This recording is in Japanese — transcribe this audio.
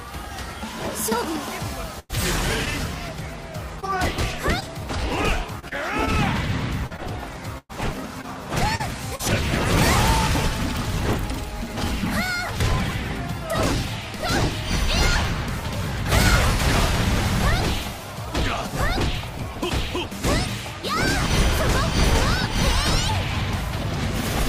勝負